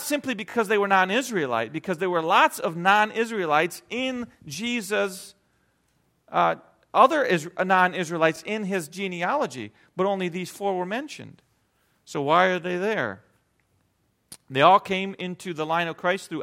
simply because they were non Israelite, because there were lots of non Israelites in Jesus' uh, other non Israelites in his genealogy, but only these four were mentioned. So why are they there? They all came into the line of Christ through